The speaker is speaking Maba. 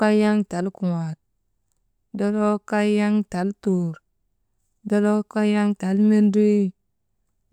kayaŋ tal kuŋaal, doloo kayaŋ tal tuur, doloo kayaŋ tal mendrii,